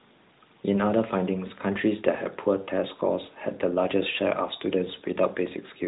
in other findings countries that had poor test scores had the largest share of students without basic